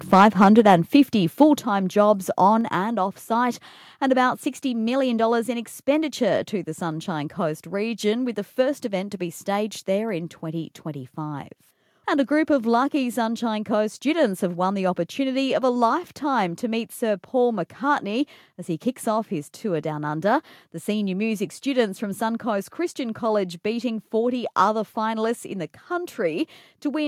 550 full time jobs on and off site and about $60 million in expenditure to the Sunshine Coast region, with the first event to be staged there in 2025 and a group of lucky Sunshine Coast students have won the opportunity of a lifetime to meet Sir Paul McCartney as he kicks off his tour down under. The senior music students from Suncoast Christian College beating 40 other finalists in the country to win